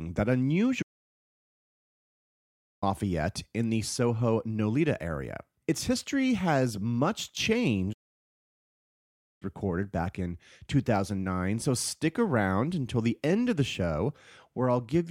that unusual Lafayette in the Soho Nolita area. Its history has much changed recorded back in 2009, so stick around until the end of the show where I'll give